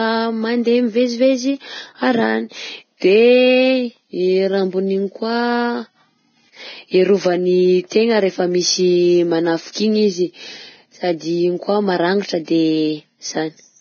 mandeha mivezivezy aràny, de i rambony igny koa iarovany tegna rehefa misy manafika igny izy sady igny koa marangitra de zany.